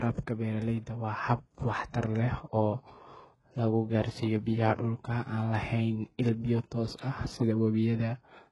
waraabka beeraleyda waa hab waxtar leh oo lagu gaarsiiyo biyaha dhulka aan lahayn il biyo toos ah sida webiyada